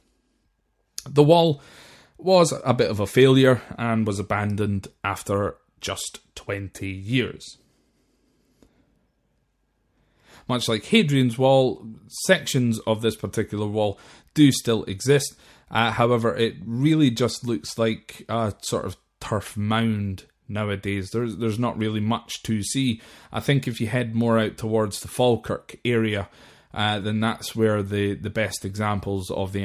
The wall was a bit of a failure and was abandoned after just 20 years much like Hadrian's Wall, sections of this particular wall do still exist. Uh, however, it really just looks like a sort of turf mound nowadays. There's there's not really much to see. I think if you head more out towards the Falkirk area, uh, then that's where the, the best examples of the